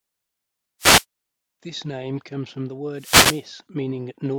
This name comes from the word amis, meaning